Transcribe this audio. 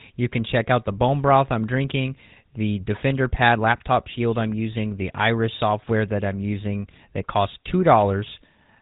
you can check out the bone broth I'm drinking, the Defender Pad laptop shield I'm using, the Iris software that I'm using that costs $2